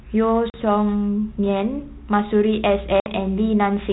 Yeo Song Nian Masuri S N and Li Nanxing